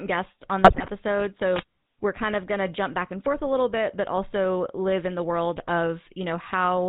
guests on this episode. So we're kind of going to jump back and forth a little bit, but also live in the world of, you know, how